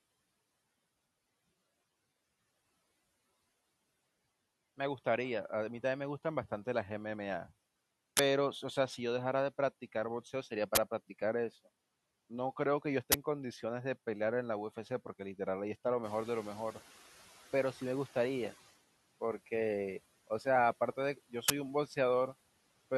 Me gustaría, a mí también me gustan bastante las MMA, pero, o sea, si yo dejara de practicar boxeo sería para practicar eso. No creo que yo esté en condiciones de pelear en la UFC porque literal ahí está lo mejor de lo mejor, pero sí me gustaría. Porque, o sea, aparte de, yo soy un boxeador,